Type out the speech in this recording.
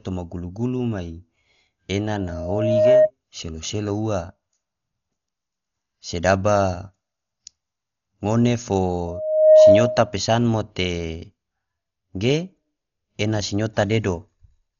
toma gulu-gulu mai ena na oli ge selo-selo ua, sedaba ngone siyota pesan ge ena sinyota dedo.